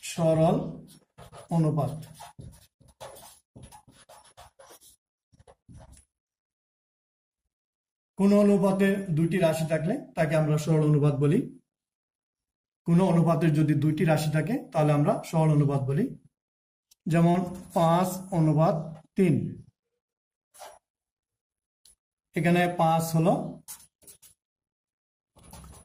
সরল অনুপাত কোন অনুপাতে দুটি রাশি থাকলে তাকে আমরা সরল অনুপাত বলি কোন অনুপাতের যদি দুইটি রাশি থাকে তাহলে আমরা সরল অনুপাত বলি যেমন পাঁচ অনুপাত তিন এখানে পাঁচ হলো